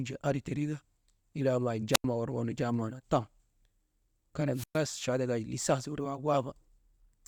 andri tindrii ka ilaa maa jaama worŋoo nu jaama worŋoonu tam, karan halas chahaadak yak jaa liisens wirgu waama